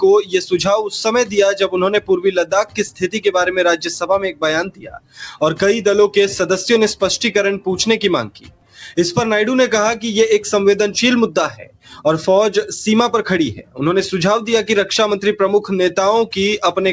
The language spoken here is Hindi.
को यह सुझाव उस समय दिया जब उन्होंने पूर्वी लद्दाख की स्थिति के बारे में राज्यसभा में एक बयान दिया और कई दलों के सदस्य सदस्यों ने स्पष्टीकरण पूछने की मांग की इस पर नायडू ने कहा कि यह एक संवेदनशील मुद्दा है और फौज सीमा पर खड़ी है उन्होंने सुझाव दिया कि रक्षा मंत्री प्रमुख नेताओं की अपने